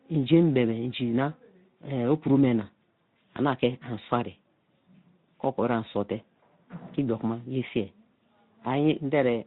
inji emi bebe inji na opro me na ani lake a sau ri ke okon weri ano saute ke ibioku ye fiari ye a e ye enderi